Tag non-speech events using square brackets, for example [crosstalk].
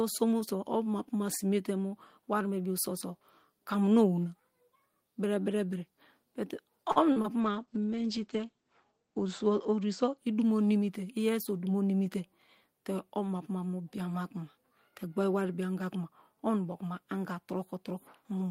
osomu so oni̠ma puma si̠me te̠ wari̠ me bo so̠so̠ kamu na owu na bere bere bere [unintelligible] o̠ ni̠ma-puma menji̠ ori̠so idumo ni̠mi̠ te̠ iyeriso odumo nimite te oni mapuma mu biama ku̠ma te gbor iwari bio anga kuma o ibokuma anga turoko turoko mu